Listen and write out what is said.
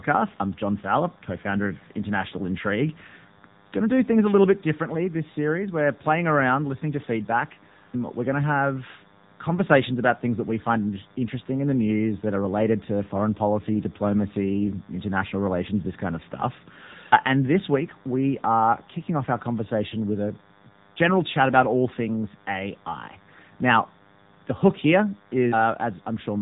podcast. I'm John Fowler, co founder of International Intrigue. Going to do things a little bit differently this series. We're playing around, listening to feedback. Um, we're going to have conversations about things that we find interesting in the news that are related to foreign policy, diplomacy, international relations, this kind of stuff. Uh, and this week, we are kicking off our conversation with a general chat about all things AI. Now, the hook here is, uh, as I'm sure